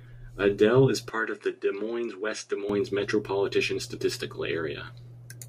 Adel is part of the Des Moines-West Des Moines Metropolitan Statistical Area.